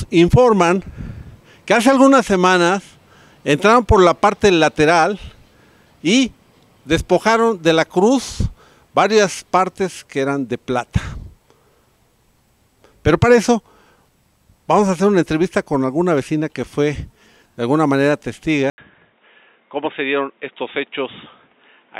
informan que hace algunas semanas entraron por la parte lateral y despojaron de la cruz varias partes que eran de plata. Pero para eso vamos a hacer una entrevista con alguna vecina que fue de alguna manera testiga cómo se dieron estos hechos